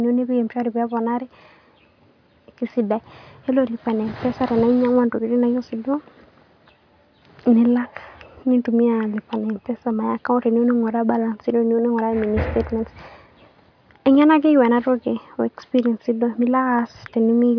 tiniyou nipik mshwari pee eponari, keaisidai. Ore pee ilo lipa na mpesa nainyang'ua intokitin Sii duo nilak nintumia lipa na m pesa. My account tiniyou ninguraa balance inono nilo ainguraa mini statement. Eng'eno ake eyiou ena toki o experience milo ake duo alo aas tenemiuiolo.